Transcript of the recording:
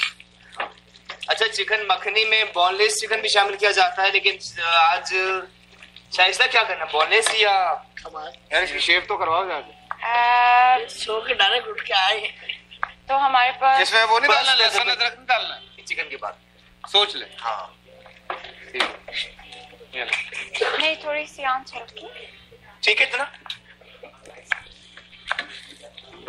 हाँ। अच्छा चिकन मखनी में बोनलेस चिकन भी शामिल किया जाता है लेकिन आज शाइस्ता क्या करना बोनलेस या यार इसकी शेव तो करवाओ जाके सो uh, के डायरेक्ट उठ के आए तो हमारे पास इसमें वो नहीं डालना लहसुन अदरक नहीं डालना चिकन के बाद सोच ले हाँ नहीं थोड़ी सी आंच हल्की ठीक है इतना